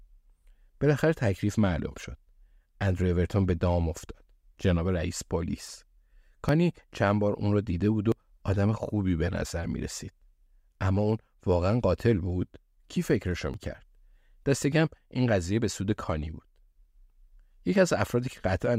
بالاخره تکلیف معلوم شد. اندرو ورتون به دام افتاد. جناب رئیس پلیس. کانی چند بار اون رو دیده بود و آدم خوبی به نظر میرسید. اما اون واقعا قاتل بود؟ کی فکرشو میکرد؟ دستگم این قضیه به سود کانی بود. یکی از افرادی که قطعا